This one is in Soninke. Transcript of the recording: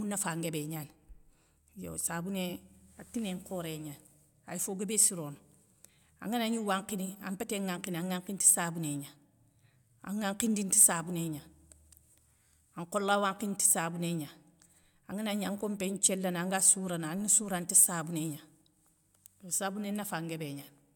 mounafa nguébé gnani, yo sabouné a timé nkhoré gnani aya fo guébé sirono. An ganagni wankhini an pété ŋankhini a ŋankhini ti sabouné gna, an ŋankhidini ti sabouné gna, an khola wankhini ti sabouné gna, anganagni an konpé nthiélana anga sourana, ani sourana ti sabouné gna. Sabouné nafa nguébé gnani.